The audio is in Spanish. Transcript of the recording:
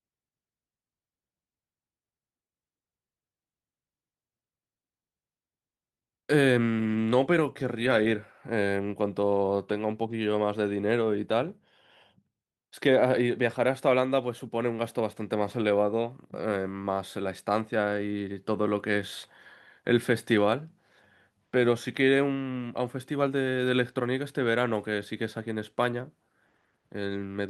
Em, no, pero querría ir eh, en cuanto tenga un poquillo más de dinero y tal. Es que ah, y viajar hasta Holanda pues supone un gasto bastante más elevado, eh, más la estancia y todo lo que es el festival. Pero sí que iré un- a un festival de, de electrónica este verano, que sí que es aquí en España. el